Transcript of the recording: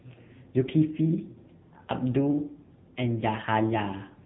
Zulkifli Abdul and Yahaya